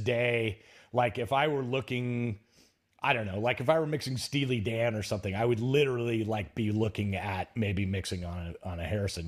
day, like if I were looking. I don't know, like if I were mixing Steely Dan or something, I would literally like be looking at maybe mixing on a, on a Harrison,